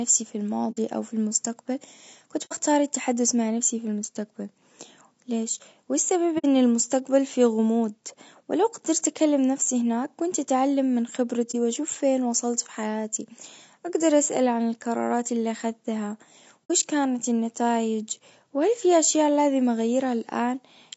نفسي في الماضي او في المستقبل كنت بختار التحدث مع نفسك في المستجبل ليش? والسبب ان المستقبل فيه غموض. ولو قدرت تكلم نفسك هناك وانت تعلم من خبرتي واشوف فين وصلت في حياتي اجدر اسأل عن القرارات اللي اخذتها وايش كانت النتايج وهل في اشياء لازم اغيرها الان